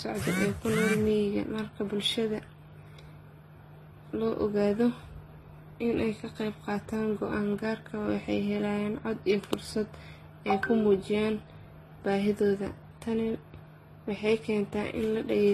sooco ee ku nool miyiga. Marka bulshada loo oggolaado inay ka qaybqaataan go’aan gaarka waxay helayaan cod iyo fursad ay ku muujiyaan baahidooda. Tani waxay keentaa in la dhageysto